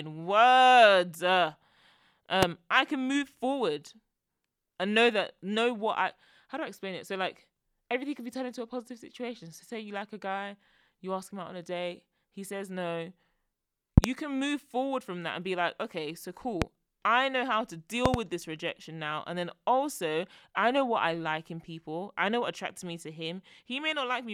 in words. Uh, um, I can move forward and know that know what I. How do I explain it? So like everything can be turned into a positive situation. So say you like a guy, you ask him out on a date, he says no. You can move forward from that and be like, okay, so cool. I know how to deal with this rejection now. And then also, I know what I like in people. I know what attracts me to him. He may not like me